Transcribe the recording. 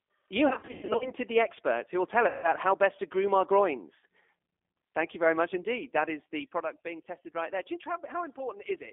you have been anointed the expert who will tell about how best to groom our groins. Thank you very much indeed. That is the product being tested right there. Chinch, how, how important is